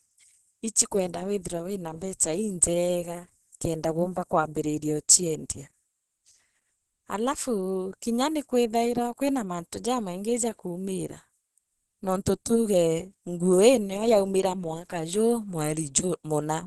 ichikwenda withire wina mbecha injenga kenda uumba kwanjiriria u chiendia alafuu kinya ni kwithaila kwina mantu jamaingi jakumiira nontu tugo nguu ii nio yau mira mwaka juu mweri juu muna